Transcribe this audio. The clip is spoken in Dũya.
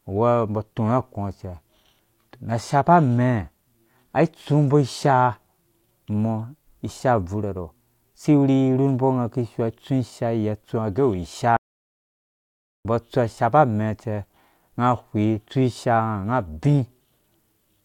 umbɔ atura akɔɔ cɛ na shapa amɛ̃ ai itsumbɔ isha mbɔ isha bvurha. rɔ si iwuri irhumbɔ unga kishoo atsu ishaaye atsu agɛ awu ishaanga umbɔ atsu a shapa amɛɛ cɛ unga ahwii tsu ishaanga unga abi